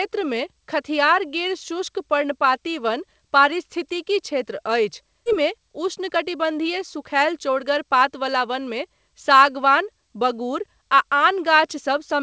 क्षेत्रमे खथियार गिर शुष्क पर्णपाती वन पारिस्थितिकी क्षेत्र अछि जाहिमे उष्णकटिबन्धीय सुखायल चौड़गर पातवला वनमे सागवान, बगूर आ आन गाछसब